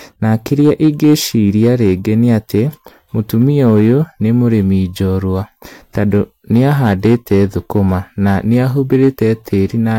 na kĩrĩa ingĩciria rĩngĩ nĩ atĩ mũtumia ũyũ nĩ mũrĩmi ũyũ nĩ mũrĩmi njorua tondũ nĩahandĩte thũkũma na nĩahumbĩrĩte tĩri na